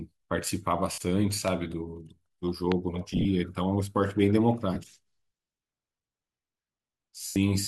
participar bastante, sabe, do, do jogo no dia. Então é um esporte bem democrático. Sim,